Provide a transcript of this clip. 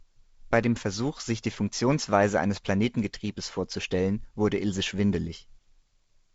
Bei dem Versuch, sich die Funktionsweise eines Planetengetriebes vorzustellen, wurde Ilse schwindelig.